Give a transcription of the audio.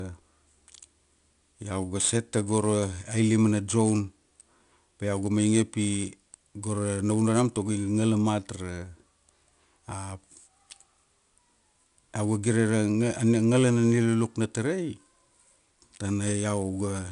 iau ga set tago ra ailima na zone. Pi iau ga mainge pi, gora Navunaram tago i gnala mat ra, iau ga gire ra gnalana niluluk na tarai, tana iau ga